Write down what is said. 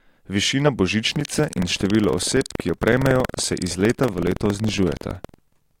Višina božičnice in število oseb, ki jo prejmejo, se iz leta v leto znižujeta.